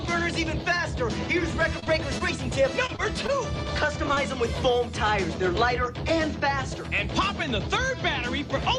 Breakers Racing Tip number two. Customize them with foam tires. They're lighter and faster. And pop in the third battery for